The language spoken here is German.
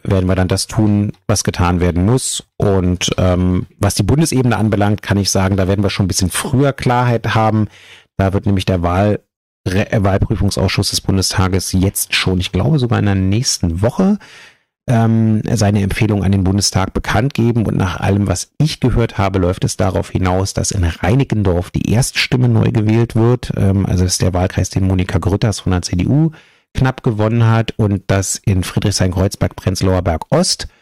werden wir dann das tun, was getan werden muss. Und ähm, was die Bundesebene anbelangt, kann ich sagen, da werden wir schon ein bisschen früher Klarheit haben. Da wird nämlich der Wahl äh, Wahlprüfungsausschuss des Bundestages jetzt schon, ich glaube sogar in der nächsten Woche, ähm, seine Empfehlung an den Bundestag bekannt geben. Und nach allem, was ich gehört habe, läuft es darauf hinaus, dass in Reinickendorf die Erststimme neu gewählt wird. Ähm, also ist der Wahlkreis, den Monika Grütters von der CDU äh, knapp gewonnen hat und dass in Friedrichshain-Kreuzberg, Prenzlauer Berg Ost